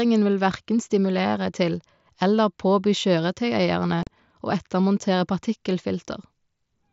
vil hverken stimulere til eller påby kjøretøyeierne å ettermontere partikkelfilter.